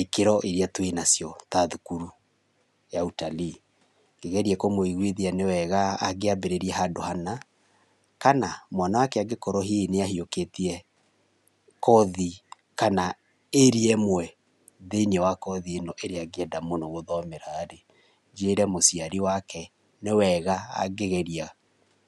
ikĩro iria twina cio ta thukuru ya ũtalii, ngĩgeria kũmwĩiguithia nĩ wega angĩambĩrĩria handũ hana, kana mwana wake angĩkorwo hihi nĩ ahiũkĩtie kothi kana ĩrĩa ĩmwe thĩniĩ wa kothi ino ĩrĩa angĩenda gũthomeraĩ, njĩre mũciari wega nĩ wega angĩgeria